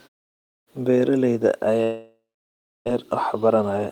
Beeralayda ayaa jeer wax baranaya.